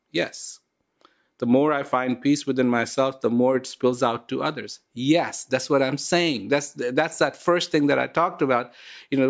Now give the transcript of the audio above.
yes the more i find peace within myself the more it spills out to others yes that's what i'm saying that's that's that first thing that i talked about you know